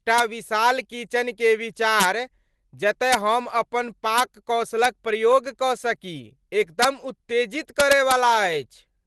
एकटा विशाल किचन के विचार, जतय हम अपन पाक कौशलक प्रयोग कऽ सकी, एकदम उत्तेजित करय वाला अछि।